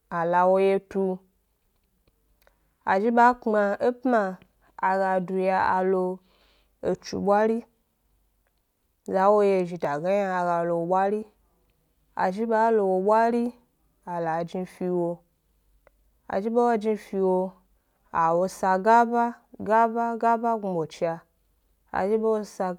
a la wo 'ye tu, azhi ba kpma e pma, a ga duya a lo etsu bwari, za wo yi ezhi dageyi yna a ga lo wo bwari, a zhi ba lo wo bwari, a la jni fi wo, a zhi ba jni fi wo, a wo sa gaba, gaba, gaba gnu bocha, a zhi ba wo sa